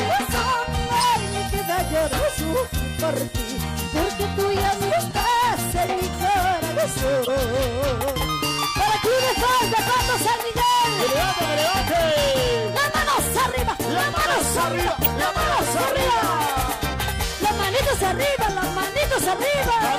por ti, porque tú ya no estás en mi corazón. Para de Pato San levante! ¡La manos arriba! la manos arriba! la manos arriba! La manitos arriba! ¡Las manitos arriba!